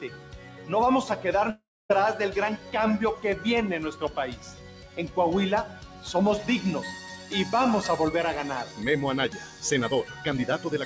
No vamos a quedarnos atrás del gran cambio que viene en nuestro país. En Coahuila somos dignos y vamos a volver a ganar. Memo Anaya, senador, candidato de la